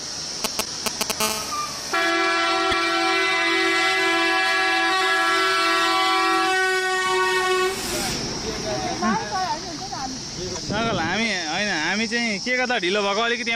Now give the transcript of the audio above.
होइन हामी चाहिँ के गर्दा ढिलो भएको अलिकति यहाँ